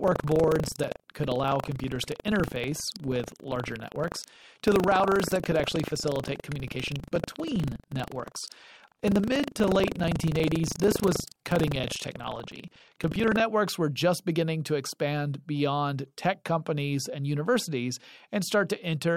network boards that could allow computers to interface with larger networks, to the routers that could actually facilitate communication between networks. In the mid to late 1980s, this was cutting edge technology. Computer networks were just beginning to expand beyond tech companies and universities and start to enter